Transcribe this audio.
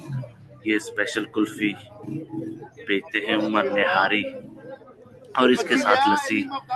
ये स्पेशल कुल्फ़ी बेचते हैं उमर नहारी और इसके साथ लस्सी